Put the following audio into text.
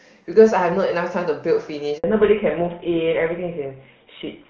because I have not enough time to build finish then nobody can move in everything is in shits